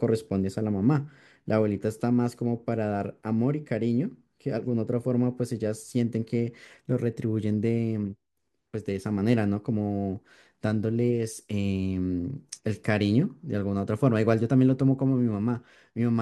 corresponde es a la mamá. La abuelita está más como para dar amor y cariño, que de alguna otra forma pues ellas sienten que lo retribuyen de, pues de esa manera, ¿no? Como dándoles em, el cariño de alguna otra forma. Igual yo también lo tomo como mi mamá. Mi mamá